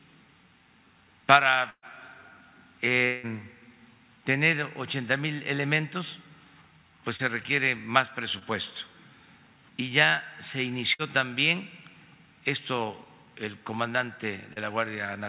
para em, tener 80 mil elementos, pues se requiere más presupuesto y ya se inició también, esto el comandante de la Guardia